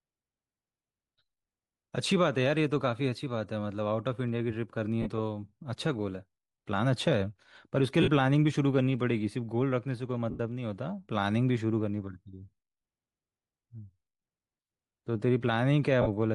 अच्छी बात है यार ये तो काफ़ी अच्छी बात है मतलब आउट ऑफ इंडिया की ट्रिप करनी है तो अच्छा गोल है प्लान अच्छा है पर उसके लिए प्लानिंग भी शुरू करनी पड़ेगी सिर्फ गोल रखने से कोई मतलब नहीं होता प्लानिंग भी शुरू करनी पड़ती है हम्म। तो तेरी प्लानिंग क्या है वो गोल